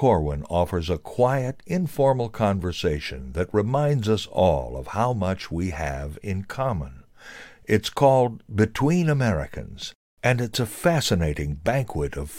Corwin offers a quiet, informal conversation that reminds us all of how much we have in common. It's called Between Americans, and it's a fascinating banquet of